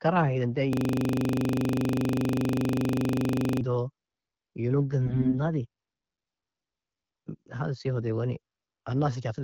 karaha hiyeyinda yê, layindoo, yunu gunna di hadis yohudo yugó ni anna-ã su čatudo